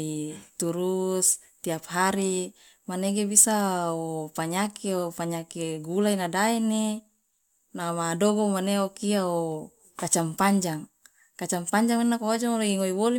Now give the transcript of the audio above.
iturus tiap hari manege bisa wo panyake opanyake gula ina daene na madogo mane okia kacang panjang kacang panjang man nako wa ojomo lo ingoe woli